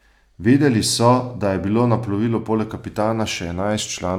Vedeli so, da je bilo na plovilu poleg kapitana še enajst članov